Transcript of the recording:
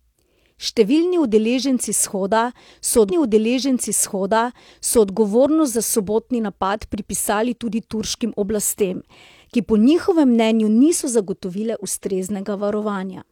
Številni udeleženci shoda so odgovornost za sobotni napad pripisali tudi turškim oblastem, ki po njihovem mnenju niso zagotovile ustreznega varovanja.